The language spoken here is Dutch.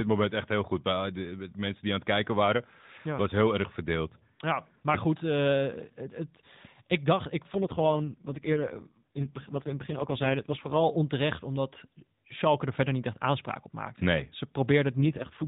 moment echt heel goed. Bij de, mensen die aan het kijken waren, was heel erg verdeeld. Ja, maar goed, het, ik dacht, ik vond het gewoon, wat ik eerder in wat we in het begin ook al zeiden, het was vooral onterecht omdat Schalke er verder niet echt aanspraak op maakte. Nee. Ze probeerde het niet echt